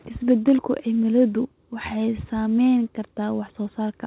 Isbeddelka cimiladu waxay saameyn kartaa wax soo saarka.